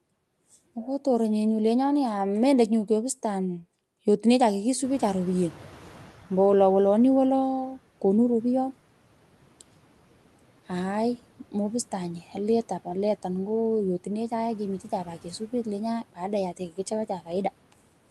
Mokuturonye nyu lenyeni aa mendo nyu kyopustan yotunechai kikusupecha ropiyen ombowolo woloni wolo konu ropuyon aai mupustanye aletan pat aletan nyo yotunechae kemitecha pat kesupe lenyae baada ya tino kakuchaacha